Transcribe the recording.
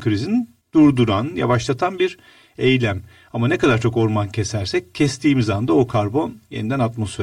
krizini durduran, yavaşlatan bir eylem. Ama ne kadar çok orman kesersek kestiğimiz anda o karbon yeniden atmosfere